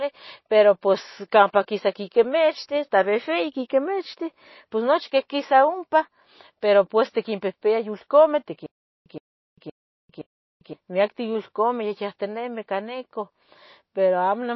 pero pos campa quisa. quiquemechte hasta vehvei quiquemechte Pos nochi quisah nompa, pero pues. tiquinpihpiyah yulcameh, tequimpehpiyah. miacti yucumeh yahyahtenemi. ica necuh Pero amo